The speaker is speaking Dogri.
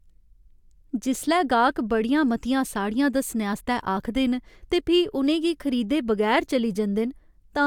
जिसलै गाह्क बड़ियां मतियां साड़ियां दस्सने आस्तै आखदे न ते फ्ही उ'नें गी खरीदे बगैर चली जंदे न तां